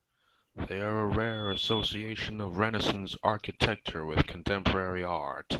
They are a rare association of Renaissance architecture with contemporary art.